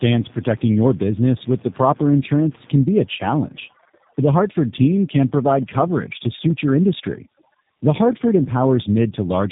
protecting your business with the proper insurance can be a challenge. The Hartford team can provide coverage to suit your industry. The Hartford empowers mid to large